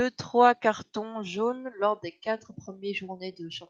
trois cartons jaunes lors des quatre premières journées de